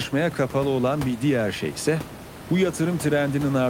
Tartışmaya kapalı olan bir diğer şey ise bu yatırım trendinin